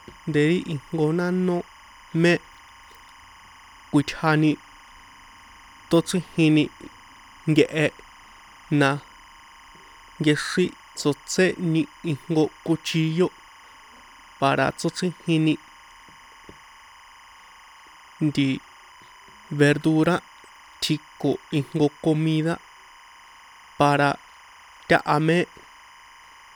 de ri ijnko nánó mé kuitjani tóchrijini nkehe na nkexrín tsotséni ijnko cichillo para tsóchrijini nti verdura tjiko ijnko comida para taha mé